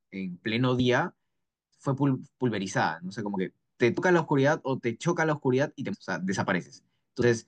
en pleno día fue pul- pulverizada, no sé, como que te toca la oscuridad o te choca la oscuridad y te o sea, desapareces. Entonces,